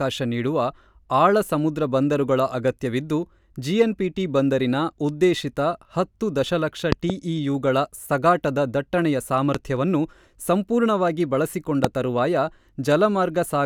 ನೀಡುವ ಆಳ ಸಮುದ್ರ ಬಂದರುಗಳ ಅಗತ್ಯವಿದ್ದು, ಜೆಎನ್ ಪಿಟಿ ಬಂದರಿನ ಉದ್ದೇಶಿತ ಹತ್ತು ದಶಲಕ್ಷ ಟಿಇಯುಗಳ ಸಗಾಟದ ದಟ್ಟಣೆಯ ಸಾಮರ್ಥ್ಯವನ್ನು ಸಂಪೂರ್ಣವಾಗಿ ಬಳಸಿಕೊಂಡ ತರುವಾಯ ಜಲ ಮಾರ್ಗ